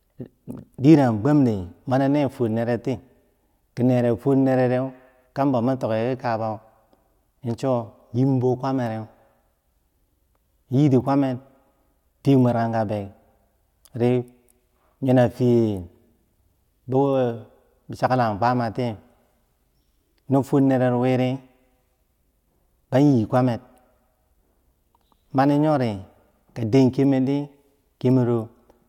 Dirongum gmamde mani ne fworneroti, ki nere fowrneru kambo mi tiki ki kabau, cho yimbo kwamereu, bi yi ti kwamer fiye merakark, berik, yona fiye woro bi chachlagum kwaam tiye no fuwor nere wiri banyi kwamer, mani yori dedon kermer di kemero